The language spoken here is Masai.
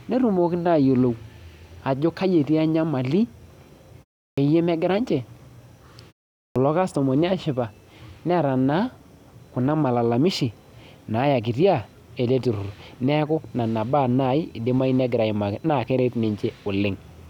netumoki atadol ajo ketii enyamali negira ninche kulo kastomani ashipa neeta naa kulomalalamishi nona baa nai egira airo oleng.